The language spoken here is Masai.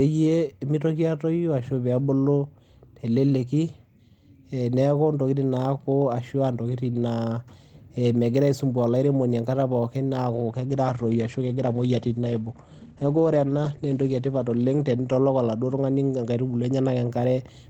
peyie mitoki aatoyu ashu peebulu te leleki. Eee neeku intokitin naaku ashu aa intokitin naa ee migira aisumbua olairemoni enkata pookin aaku kegira aatoyu ashu kegira imoyiaritin aibung'. Neeku ore ena nee entoki e tipat oleng' tenitolok oladuo tung'ani inkaitubuu enyenak enkare